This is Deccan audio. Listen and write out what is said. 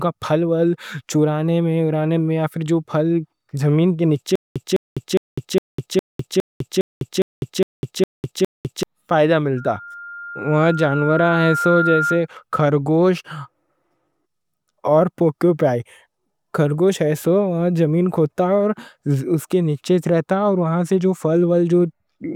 کا پھل وال چرانے میں، اڑانے میں، یا پھر جو پھل زمین کے نیچے فائدہ ملتا۔ وہاں جانورہ ایسو جیسے کھرگوش اور پوکیو پی۔ کھرگوش ایسو وہاں زمین کھودتا اور اس کے نیچے رہتا، اور وہاں سے جو پھل وال